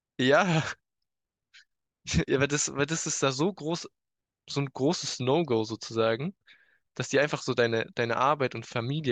Ja, ja, weil das, weil das ist da so groß, so ein großes No-Go sozusagen. dass die einfach so deine, deine Arbeit und Familie